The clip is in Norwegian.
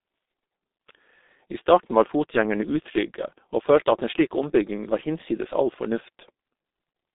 I starten var fotgjengerne utrygge og følte at en slik ombygging var hinsides all fornuft.